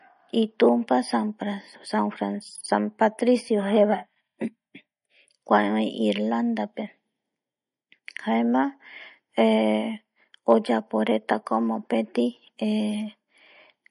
itumpa san patricio jebae kuae oi irlanda pe jaema eh oyapo retako mopeti eh